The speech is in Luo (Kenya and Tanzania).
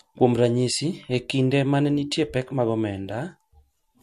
Kuom ranyisi, e kinde ma ne nitie pek mag omenda, .